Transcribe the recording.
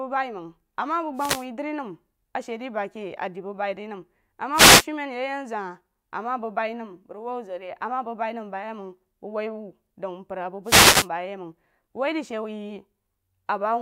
bəg bəi məng ama həg gəm wui dri nəm a she di ba ke a de bəg bəi ri nəm atria funisumen ye ayen zuatah ama bəg bəi nəm ba yi məng bəg wah wu dəw mpər a bəg bu ziu nəm bayeməng bəg wah de shi yí a ba